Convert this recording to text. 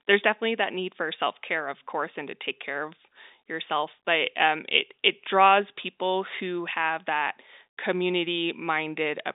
there's definitely that need for self care, of course, and to take care of yourself, but um, it it draws people who have that community minded